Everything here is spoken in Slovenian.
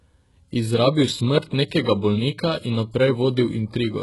Izrabil smrt nekega bolnika in naprej vodil intrigo.